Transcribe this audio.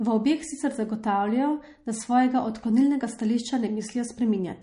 V obeh sicer zagotavljajo, da svojega odklonilnega stališča ne mislijo spreminjati.